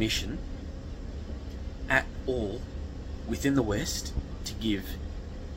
permission at all within the West to give